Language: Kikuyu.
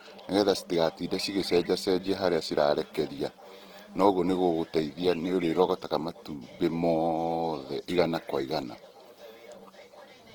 nĩgetha citigatinde cigĩcenjacenjia harĩ cirarekeria, na ũguo nĩgũgũteithia nĩ ũrĩrogotaga matumbĩ mothe igana kwa igana.